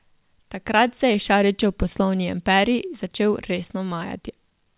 Takrat se je Šarićev poslovni imperij začel resno majati.